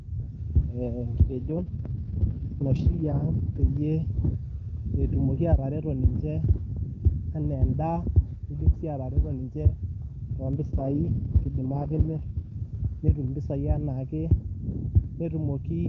inkitejo noshiyaa peyie etumoki atereto ninche enaa endaa, neidim sii atareto ninche too mpisaii eidimi aatimir netum mpisaau anaake netumoki